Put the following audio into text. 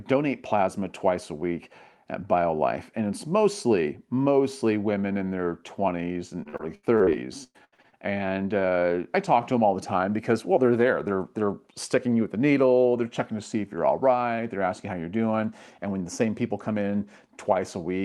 donate plasma twice a week at BioLife, and it's mostly mostly women in their 20s and early 30s. And uh, I talk to them all the time because, well, they're there. They're they're sticking you with the needle. They're checking to see if you're all right. They're asking how you're doing. And when the same people come in twice a week,